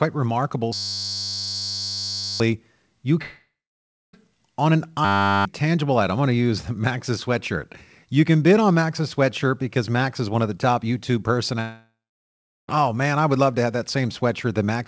quite remarkable. correctly, you can on an tangible item. I'm going to use Max's sweatshirt. You can bid on Max's sweatshirt because Max is one of the top YouTube personalities going, oh man, I would love to have that same sweatshirt that Max